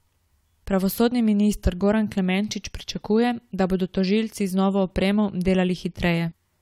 Pravosodni minister Goran Klemenčič pričakuje, da bodo tožilci z novo opremo delali hitreje.